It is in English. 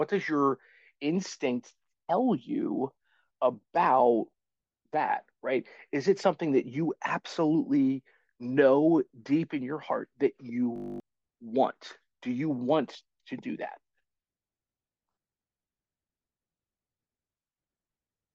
what does your instinct tell you about that, right? Is it something that you absolutely know deep in your heart that you want? Do you want to do that?